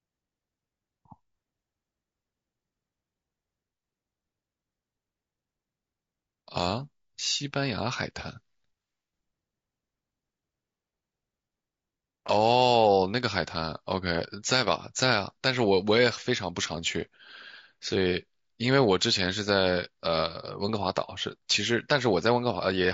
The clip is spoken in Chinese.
啊。西班牙海滩，哦，那个海滩，OK，在吧，在啊。但是我我也非常不常去，所以因为我之前是在呃温哥华岛，是其实，但是我在温哥华呃也